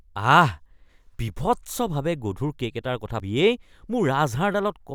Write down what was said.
আহ, বীভৎসভাৱে গধুৰ কে'ক এটাৰ কথা ভাবিয়েই মোৰ ৰাজহাড়ডালত